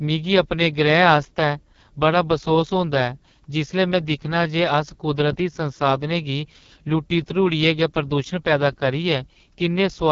मिगी अपने ग्रैह् आस्तै बड़ा बसोस होंदा ऐ जिसलै में दिक्खनां जे अस कुदरती संसाधनें गी लुट्टी-धरूड़ियै ते प्रदूशन पैदा करियै किन्ने